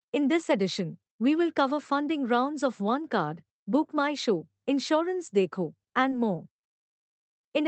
In this edition, we will cover funding rounds of OneCard, Book My Show, InsuranceDekho, and more. In